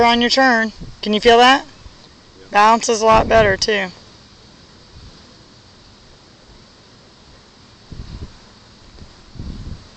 on your turn. Can you feel that? Yeah. Balance is a lot better too.